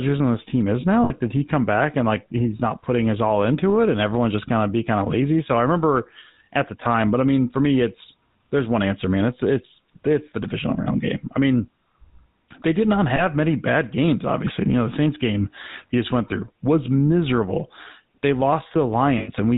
Rodgers and this team is now? Like did he come back and like he's not putting his all into it and everyone just kind of be kind of lazy? So I remember at the time, but I mean for me it's there's one answer, man. It's it's it's the divisional round game. I mean, they did not have many bad games, obviously. You know, the Saints game they just went through was miserable. They lost to the Lions in week